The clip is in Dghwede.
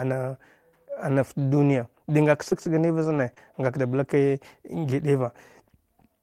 ana anft dunya di nga ksag cha ga niva zane ngaka da blake giɗiva